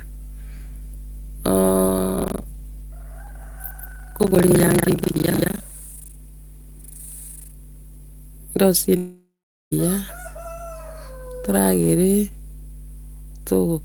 nkogora eyanga engiya ndosie engiya, toragere,